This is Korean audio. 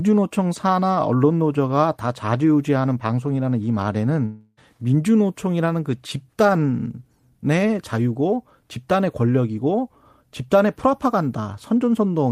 민주노총 사나 언론노조가 다 자주유지하는 방송이라는 이 말에는 민주노총이라는 그 집단의 자유고 집단의 권력이고 집단의 프라파간다 선전선동이